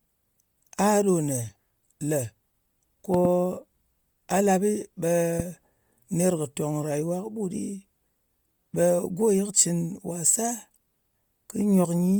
A ɗo nē lē ka labɨ, ɓe ner kɨ tòng ràyuwa kɨɓut ɗi, ɓe go ye kɨ cȉn wasa kɨ nyòk nyi,